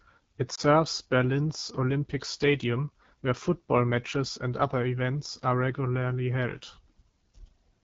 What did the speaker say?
It serves Berlin's Olympic Stadium, where football matches and other events are regularly held.